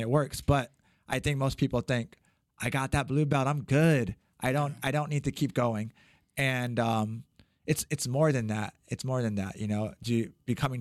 it works. But I think most people think I got that blue belt. I'm good. I don't yeah. I don't need to keep going, and um, it's it's more than that. It's more than that. You know, ju- becoming